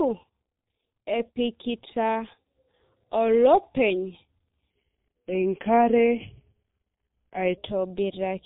epikita olopeny enkare aitobiraki.